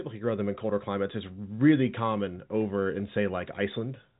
typically grow them in colder climates. It's really common over in say like Iceland